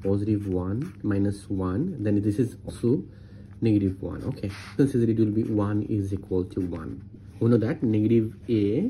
positive 1 minus 1 then this is also negative 1 okay can say that it will be 1 is equal to 1 we know that negative a